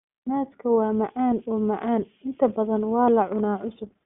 Cananaaska waa macaan oo macaan, inta badan waa la cunaa cusub.